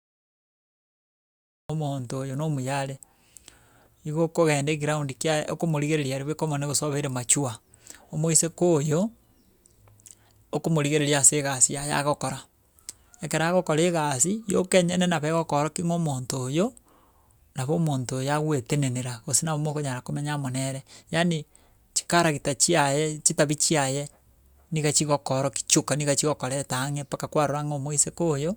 omonto oyo na omuyare, igo okogenda eground kiaye, okomorigereri ere bweka omonene gose obeire mature, omoiseke oyo, okomorigereria ase egasi yaye agokora ekero agokora egasi, yoka enyene nabo egokooroki ng'a omonto oyo nabo omonto oyo agoetenenera gose nabo mokonyara komenya amo nere, yaani chicharacter chiaye chitabia chiaye, niga chigokooroki chioka nigo chigokoreta ang'e mpaka kwarora ng'a omoiseke oyo,